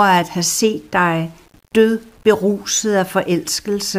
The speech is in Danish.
at have set dig død beruset af forelskelse,